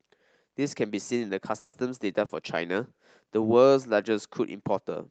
this can be seen the customs data for China the world's largest crude importer